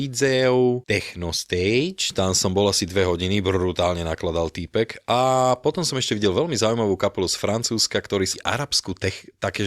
videl Techno Stage, tam som bol asi dve hodiny, brutálne nakladal týpek. A potom som ešte videl veľmi zaujímavú kapelu z Francúzska, ktorý sa arabskú tech, také,